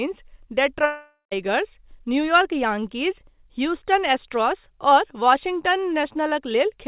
Detroit Tigers, New York Yankees, Houston Astros और Washington नेशनलक लेल